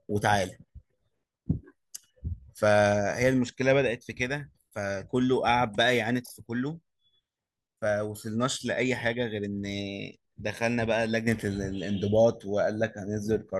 وتعالى فهي المشكله بدات في كده فكله قعد بقى يعاند في كله فوصلناش لاي حاجه غير ان دخلنا بقى لجنه ال- الانضباط وقال لك هنصدر